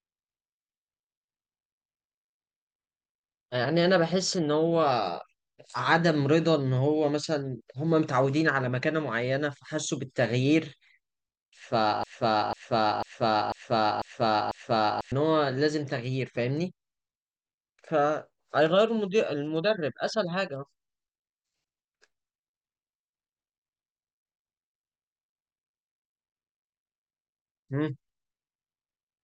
يعني انا بحس ان هو عدم رضا ان هو مثلا هم متعودين على مكانة معينة فحسوا بالتغيير فلا ان هو لازم تغيير فاهمني فهيغيروا المدير المدرب اسهل حاجه مم.